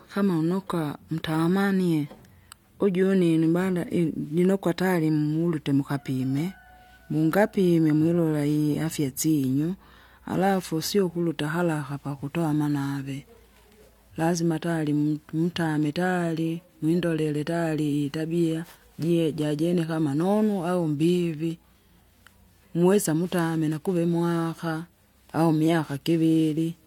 kama unoka mtamanie uju unini bwanda elu- ninokwa atalimu mulute mkuapime, mungapime mwilola iafya syinyu. Halafu sio kuluta haraka pakutoa amanave lazima atalimutu mutame tari windolele tari itabia jie jajene kma nonu au mbivi. Mwesa mutame nakuve mwakaau miaka kiviri.